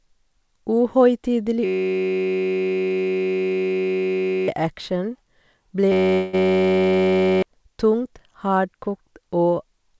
Uhøytidelig tegneserieaction ble tungt, hardkokt og